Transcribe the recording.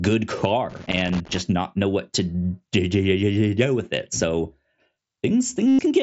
good car and just not know what to do with it. So things things can